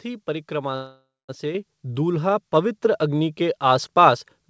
परिक्रमा से, दूल्हा पवित्र अग्नि के आसपास